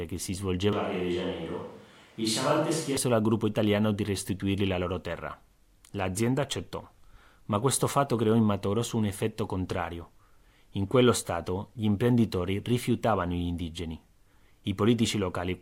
che si svolgeva a Rio de Janeiro, i Chavantes chiesero al gruppo italiano di restituirgli la loro terra. L'azienda accettò, ma questo fatto creò in Matoros un effetto contrario. In quello stato gli imprenditori rifiutavano gli indigeni. I politici locali